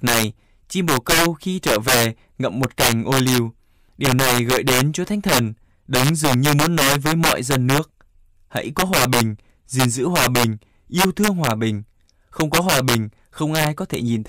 này, chim bồ câu khi trở về ngậm một cành ô liu. Điều này gợi đến Chúa Thánh Thần, đấng dường như muốn nói với mọi dân nước. Hãy có hòa bình, gìn giữ hòa bình, yêu thương hòa bình. Không có hòa bình, không ai có thể nhìn